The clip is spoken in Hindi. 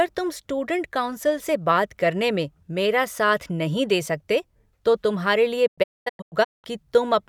तुम स्टूडेंट काउंसिल से बात करने में मेरा साथ नहीं दे सकते, तो तुम्हारे लिए बेहतर होगा कि तुम